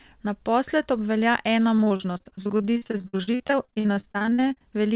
Naposled obvelja ena možnost, zgodi se združitev in nastane veliki